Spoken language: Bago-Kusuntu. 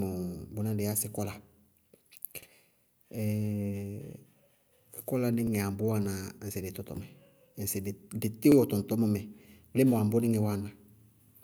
bʋnáá dɩí yá sɩ kɔla. kɔla níŋɛ aŋbʋ wáana dɩ tɔtɔmɛ, ŋsɩ dɩ tíwɔ tɔŋtɔñmɔ, límɔ aŋbʋ níŋɛ wáana?